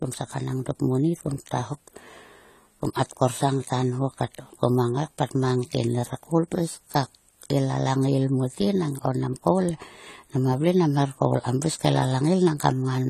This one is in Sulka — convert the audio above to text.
kom sia sia khanang dok kmonit kam kta hop kom kat korsang kta nho kat. Kom kta ngai kpat mang te. Ner koul kail a langail mote enang ko nam koul. Nama vle nam her koul kam el a langail nang ka mngan